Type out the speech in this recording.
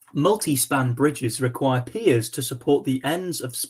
Multi-span bridges require piers to support the ends of